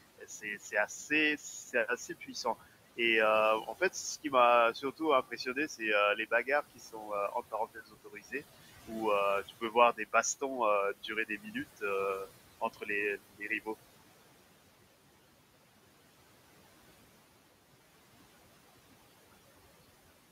c'est c'est assez c'est assez puissant et heu, en fait, ce qui m'a surtout impressionné, c'est, heu, les bagarres qui sont, heu, entre parenthèses «autorisées» où, heu, tu peux voir des bastons, heu, durer des minutes, heu, entre les les rivaux.